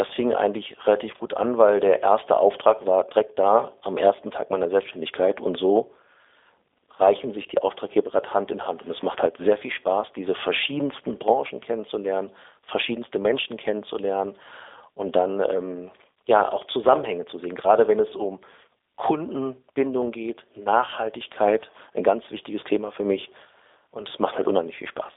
das fing eigentlich relativ gut an, weil der erste Auftrag war direkt da am ersten Tag meiner Selbstständigkeit und so reichen sich die Auftraggeber gerade Hand in Hand. Und es macht halt sehr viel Spaß, diese verschiedensten Branchen kennenzulernen, verschiedenste Menschen kennenzulernen und dann ähm, ja auch Zusammenhänge zu sehen. Gerade wenn es um Kundenbindung geht, Nachhaltigkeit, ein ganz wichtiges Thema für mich. Und es macht halt unheimlich viel Spaß.